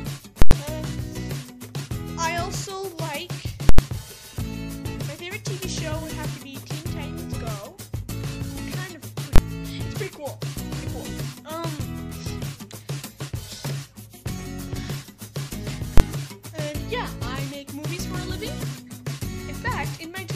in my